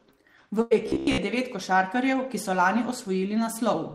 V ekipi je devet košarkarjev, ki so lani osvojili naslov.